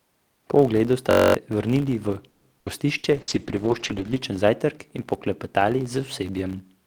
Po ogledu sta vrnili v gostišče, si privoščili odličen zajtrk in poklepetali z osebjem.